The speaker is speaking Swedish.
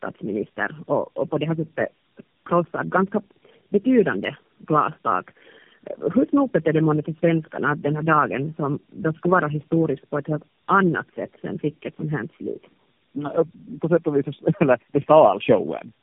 statsminister och, och på det här sättet krossat ganska betydande glastak. Hur snopet är det månne för svenskarna att den här dagen, som då skulle vara historisk på ett helt annat sätt, sen fick ett sånt här slut? Mm, eh, på sätt och vis, eller det stal showen